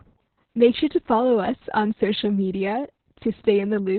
Make sure to follow us on social media to stay in the loop